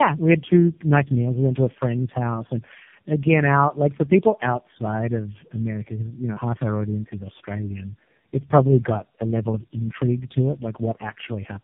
we had two nice meals. We went to a friend's house, and again out like for people outside of America because you know half our audience is Australian. It's probably got a level of intrigue to it, like what actually happens